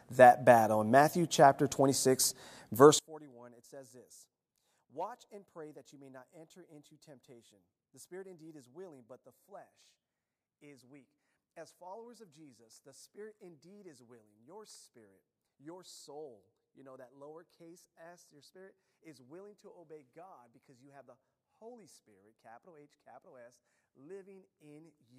that battle. In Matthew chapter 26, verse 41, it says this Watch and pray that you may not enter into temptation. The spirit indeed is willing, but the flesh is weak. As followers of Jesus, the spirit indeed is willing. Your spirit, your soul, you know, that lowercase s, your spirit is willing to obey God because you have the Holy Spirit, capital H, capital S, living in